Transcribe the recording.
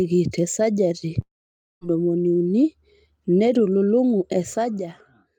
tesaji ntomon unii neitululungu esaji